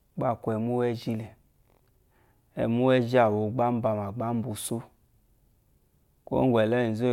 gbá akwu ɛmwú wɛ́zhí le. Ɛ́mwú wɛ́zhí àwù uwu gbá ǎ mbamà gbá ǎ mbá usú le. Kwuwó ŋgwù ɛ̀lɔ́yì nzú o